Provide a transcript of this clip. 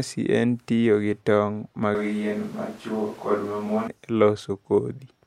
en tiyo gi tong' mag yien machwo koda mamon e loso kodhi.